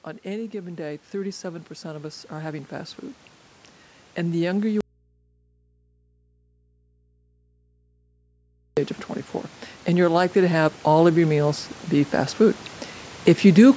On any given day, 37% of us are having fast food. And the younger you age of 24. And you're likely to have all of your meals be fast food. If you do